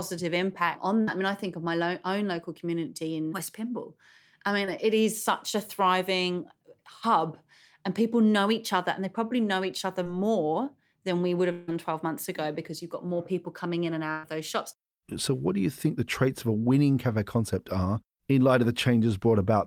positive impact on that. I mean, I think of my lo- own local community in West Pymble. I mean, it is such a thriving hub and people know each other and they probably know each other more than we would have done 12 months ago because you've got more people coming in and out of those shops. So, what do you think the traits of a winning cafe concept are in light of the changes brought about